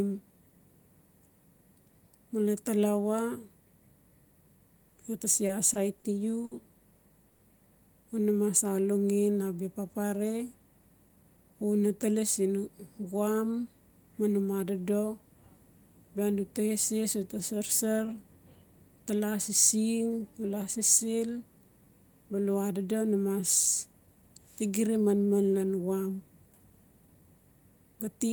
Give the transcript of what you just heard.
Male talawa iaa ta se asaiti u una mas alongen abia papare una tali siin wam ma num adodo bia uta eses uta sarsar tala asising ulaa sisil balaura adodo namas tigiri manman lan wam. Gati